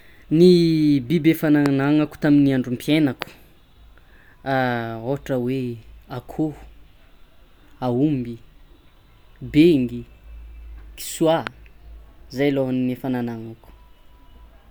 Ny biby efa nanagnako tamin'ny androm-piainako ohatra hoe akôho, aomby, bengy, kisoà, zay lo ny efa nanagnako.